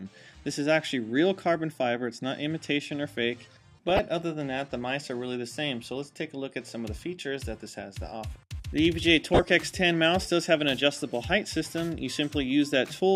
This is actually real carbon fiber, it's not imitation or fake. But other than that, the mice are really the same, so let's take a look at some of the features that this has to offer. The EVGA TORQ X10 mouse does have an adjustable height system. You simply use that tool